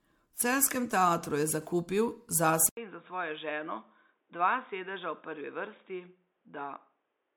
V celjskem teatru je zakupil, zase in za svojo ženo, dva sedeža v prvi vrsti, da ...